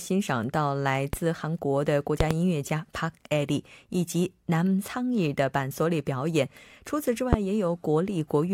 欣赏到来自韩国的国家音乐家 Park e d d y 以及南仓野的板索里表演。除此之外，也有国立国